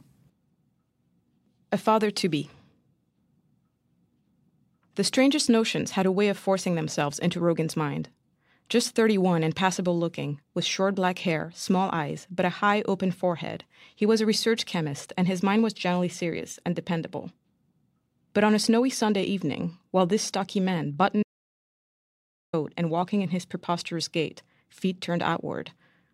A Father to Be. The strangest notions had a way of forcing themselves into Rogan's mind. Just 31 and passable looking, with short black hair, small eyes, but a high open forehead, he was a research chemist and his mind was generally serious and dependable. But on a snowy Sunday evening, while this stocky man, buttoned coat and walking in his preposterous gait, feet turned outward,